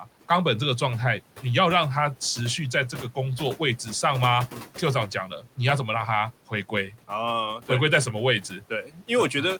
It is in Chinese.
冈本这个状态，你要让他持续在这个工作位置上吗？Q 上讲了，你要怎么让他回归啊？回归在什么位置？对，因为我觉得